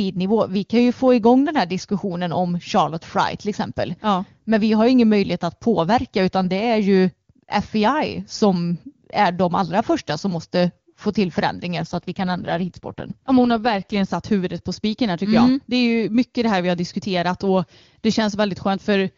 individnivå, vi kan ju få igång den här diskussionen om Charlotte Fry till exempel. Ja. Men vi har ju ingen möjlighet att påverka utan det är ju FEI som är de allra första som måste få till förändringar så att vi kan ändra ridsporten. Ja, hon har verkligen satt huvudet på spiken här tycker mm. jag. Det är ju mycket det här vi har diskuterat och det känns väldigt skönt för